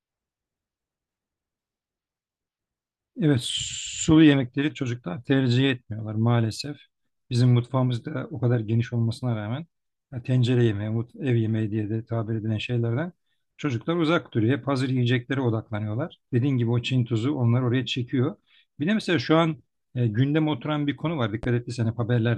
Evet, sulu yemekleri çocuklar tercih etmiyorlar maalesef. Bizim mutfağımız da o kadar geniş olmasına rağmen ya tencere yemeği, mut- ev yemeği diye de tabir edilen şeylerden çocuklar uzak duruyor. Hep hazır yiyeceklere odaklanıyorlar. Dediğin gibi o Çin tuzu onları oraya çekiyor. Bir de mesela şu an e, gündeme oturan bir konu var. Dikkat ettiysen hep haberlerde